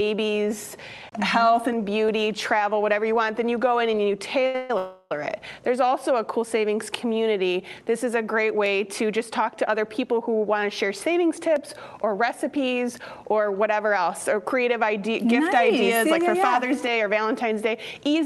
babies, mm -hmm. health and beauty, travel, whatever you want, then you go in and you tailor it. There's also a cool savings community. This is a great way to just talk to other people who want to share savings tips or recipes or whatever else, or creative idea, gift nice. ideas yeah, like yeah, for yeah. Father's Day or Valentine's Day.